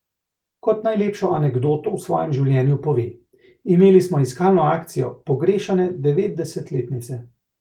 Kot najlepšo anekdoto v svojem življenju pove: 'Imeli smo iskalno akcijo pogrešane devetdesetletnice.